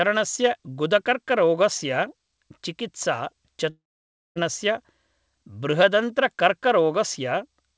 गुदकर्क्करोगस्य चिकित्सा चतुर्थचरणस्य बृहदन्त्रकर्क्करोगस्य